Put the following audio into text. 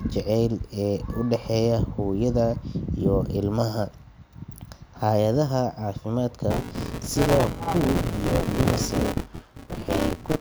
jacayl ee u dhexeeya hooyada iyo ilmaheeda. Hay’adaha caafimaadka sida WHO iyo UNICEF waxay ku